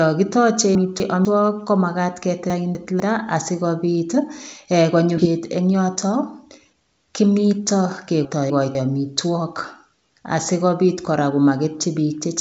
yaa kitaje amitwagiik ko magaat ketet laindaa asikobiit ko boisiet eng yotoo kigoitoi amitwagiik asikobiit komaketyi biik